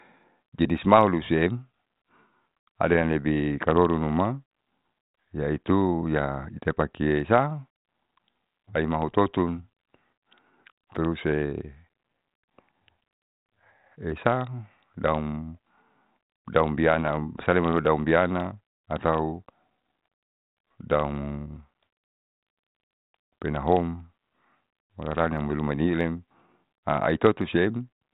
jenis maulusiem ada yang lebih karoronuma yaitu ya itapake sa baima hutotun terus esan daun daun biana saleman ole daun bisana atau daun pinahong urarani rumanilem haitot siem.